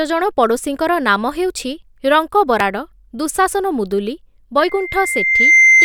ପାଞ୍ଚଜଣ ପଡ଼ୋଶୀଙ୍କର ନାମ ହେଉଛି, ରଙ୍କ ବରାଡ଼, ଦୁଶାସନ ମୁଦୁଲି, ବୈକୁଣ୍ଠ ସେଠି,